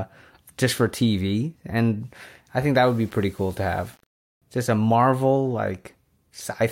just for TV, and I think that would be pretty cool to have. Just a Marvel like sci-fi